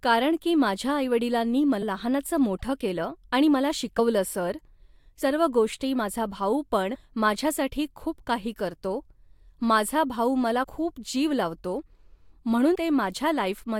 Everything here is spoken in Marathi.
कारण की माझ्या आईवडिलांनी मला लहानाचं मोठं केलं आणि मला शिकवलं सर, सर्व गोष्टी माझा भाऊ पण माझ्यासाठी खूप काही करतो, माझा भाऊ मला खूप जीव लावतो, म्हणून त्या माझ्या लाईफमध्ये